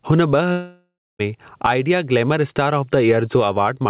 हुन ॿ में Idea glamour star of the year जो एवार्डु